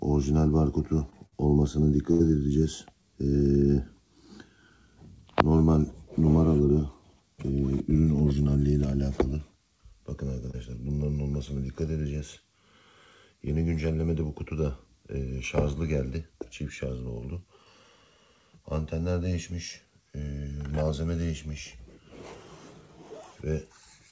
Orijinal barkodu olmasına dikkat edeceğiz. Ee, normal numaraları e, ürün orijinalliği ile alakalı. Bakın arkadaşlar bunların olmasına dikkat edeceğiz. Yeni güncellemede bu kutu da e, şarjlı geldi. Çift şarjlı oldu. Antenler değişmiş. E, malzeme değişmiş. Ve